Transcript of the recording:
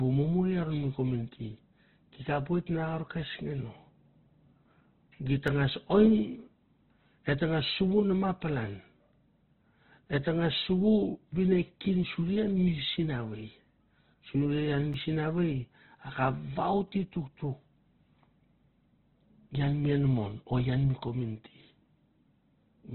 bu mumu i aron mi community gi kapoit na ar kes nge no gi tangas oi et tangas suvu nama palan et tangas suvu vinekin suri an mi sinavei suri an mi sinvei akap vaute tuktuk ian mi enamon o ian mi kominiti.